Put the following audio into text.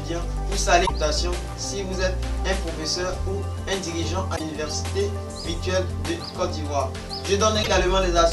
êtes réputation si vous êtes un professeur ou un dirigeant l'Université virtuelle de Côte d'Ivoire. Je donnerai également des